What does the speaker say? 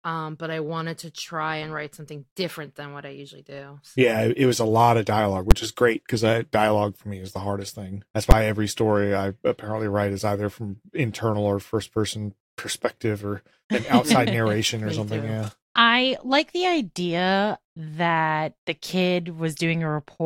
Um, but I wanted to try and write something different than what I usually do. So. Yeah, it was a lot of dialogue, which is great because uh, dialogue for me is the hardest thing. That's why every story I apparently write is either from internal or first person perspective or an outside narration or something. Too. Yeah. I like the idea that the kid was doing a report